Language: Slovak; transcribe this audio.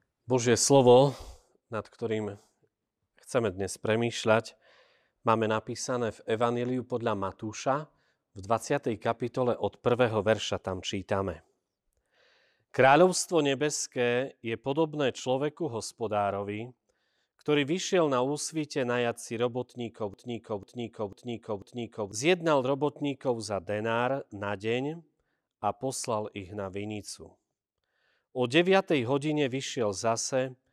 Božie slovo, nad ktorým chceme dnes premýšľať, máme napísané v Evangeliu podľa Matúša v 20. kapitole od 1. verša tam čítame. Kráľovstvo nebeské je podobné človeku hospodárovi, ktorý vyšiel na úsvite najať si robotníkov Zjednal robotníkov za denár na deň a poslal ich na vinicu. O 9. hodine vyšiel zase